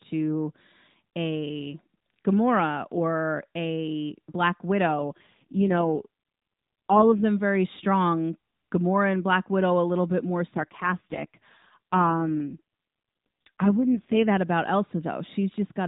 to a Gamora or a Black Widow, you know, all of them very strong, Gamora and Black Widow a little bit more sarcastic. Um, I wouldn't say that about Elsa though. She's just got